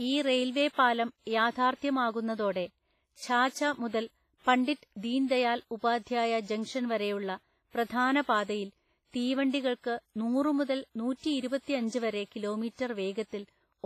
ഈ റെയില്‍വേ പാലം യാഥാര്ഥ്യമാകുന്നതോടെ ഝാഝ മുതല്‍ പണ്ഡിറ്റ് ദീന്‍ ദയാല്‍ ഉപാധ്യായ ജംങ്ഷന്‍ വരെയുള്ള പ്രധാന പാതയില്‍ തീവണ്ടികള്‍ക്ക് നൂറു മുതല്‍ നൂറ്റിയിരുപത്തഞ്ച് വരെ കിലോമീറ്റര്‍ വേഗത്തില്‍